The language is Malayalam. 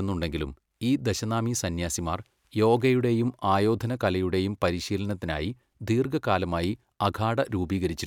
പറയപ്പെടുന്നുണ്ടെങ്കിലും ഈ ദശനാമി സന്യാസിമാർ യോഗയുടെയും ആയോധനകലയുടെയും പരിശീലനത്തിനായി ദീർഘകാലമായി അഖാഡ രൂപീകരിച്ചിരുന്നു.